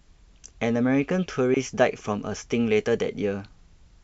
an American tourist died from a sting later that year